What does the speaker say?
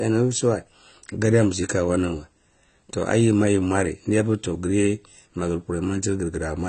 nysc wa gada mizi agaya wanan weh toh ai yima yi mwarri ndya apir toh giryeh margir kurai matirgir giru